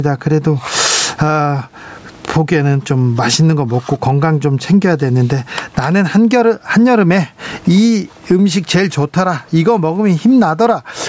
그래도 아 보기에는 좀 맛있는 거 먹고 건강 좀 챙겨야 되는데 나는 한겨 한여름에 이 음식 제일 좋더라. 이거 먹으면 힘 나더라.